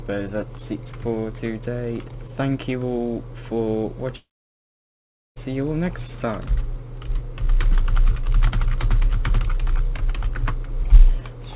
suppose that's it for today. Thank you all for watching see you all next time.